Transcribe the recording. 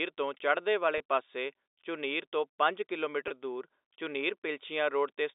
ਤੋੋਂ ਚੜ੍ਹਦੇੇ ਵਾਲੇ ਪਾਸੇੇ ਝੁਨੀਰ ਤੋਂ ਪੰਜ ਕਿਲੋਮੀਟਰ ਦੂਰ ਝੁਨੀਰ ਪਿਲਛੀਆਂ ਰੋਡ ਤੇ